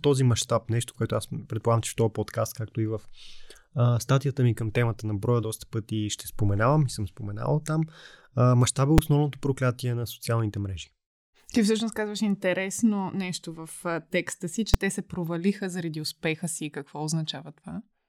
този мащаб. Нещо, което аз предполагам, че в този подкаст, както и в а, статията ми към темата на броя доста пъти ще споменавам и съм споменавал там. А, мащаба е основното проклятие на социалните мрежи. Ти всъщност казваш интересно нещо в текста си, че те се провалиха заради успеха си. Какво означава това?